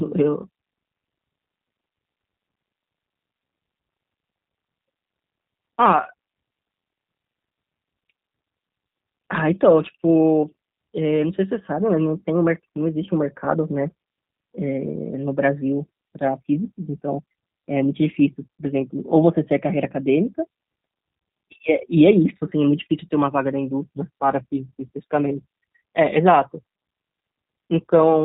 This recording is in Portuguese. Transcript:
Eu... Ah, ah, então, tipo, é, não sei se você sabe, mas não tem um, mer- não existe um mercado, né, é, no Brasil para físicos, então é muito difícil, por exemplo, ou você segue a carreira acadêmica, e é, e é isso, assim, é muito difícil ter uma vaga na indústria para físicos especificamente. É, exato. Então,